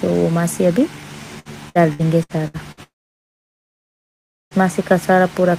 सो वो मासी अभी डाल देंगे सारा मासी का सारा पूरा